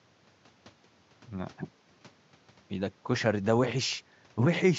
لا، ايه ده الكشري ده وحش وحش